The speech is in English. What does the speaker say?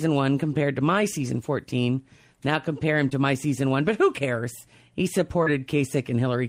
one compared to my season 14. Now compare him to my season one, but who cares? He supported Kasich and Hillary